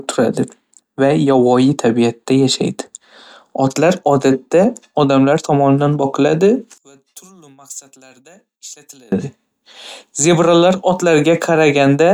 turadi va yovvoyi tabiatda yashaydi. Otlar odatda odamlar tomonidan boqiladi va turli maqsadlarda ishlatiladi. Zebralar otlarga qaraganda